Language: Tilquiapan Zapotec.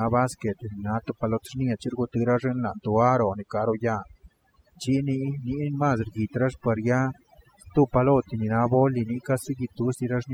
basquet, na to palot, xnia rgotera xenlaa guaro nekaroyaa, chini yimas rguit xpuesyaa sto palotni na bolinika nituzira xni